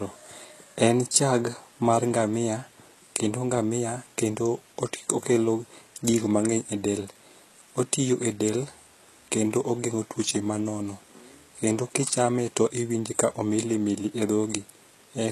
En chag mar ngamia kendo ngamia kendo oti okelo gigo mang'eny e del. Otiyo e del kendo ogeng'o tuoche manono kendo kichame tiwinje ka omili mili e dhogi . En